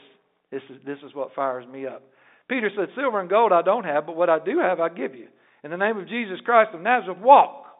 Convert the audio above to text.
This is, this is what fires me up. Peter said, Silver and gold I don't have, but what I do have, I give you. In the name of Jesus Christ of Nazareth, walk.